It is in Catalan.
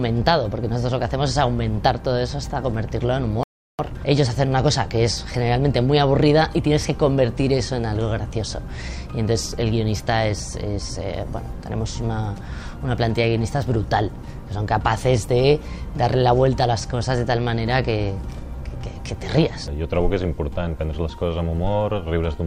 aumentado, porque nosotros lo que hacemos es aumentar todo eso hasta convertirlo en humor. Ellos hacen una cosa que es generalmente muy aburrida y tienes que convertir eso en algo gracioso. Y entonces el guionista es, eh, bueno, tenemos una, una plantilla de guionistas brutal, que son capaces de darle la vuelta a las cosas de tal manera que, que te ries. Jo trobo que és important prendre les coses amb humor, riure's d'un